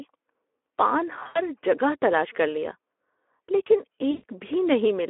پان ہر جگہ تلاش کر لیا لیکن ایک بھی نہیں ملا۔